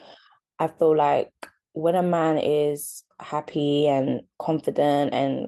I feel like when a man is happy and confident and